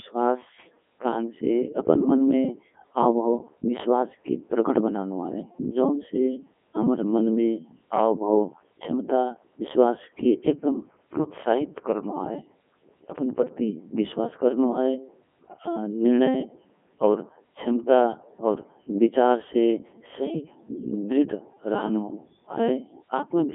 विश्वास कहन से अमन मनमे आओ विश्वासके प्रकट बनानो हए । जौन से हमर मनमे आओ भौ क्षेमता विश्वासके एकदम प्रोसाइत करनो हए । अपन प्रति विश्वास करनो हए । निर्णय और क्षेमता और विचार से सहि दृढ रहनो हए आत्म